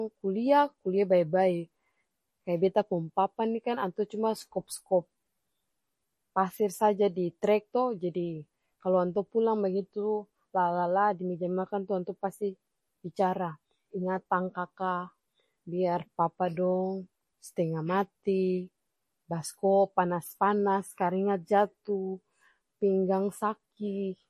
kulia kulia bae-bae kaya beta pung papa nihkan antua cuma skop skop paser saja di trek to jadi kalu antua pulang bagitu lala-lalah dimeja makang to antua pasti bicara ingatang kaka biar papa dong stenga mati baskop panas-panas karingat jatu, pinggang saki.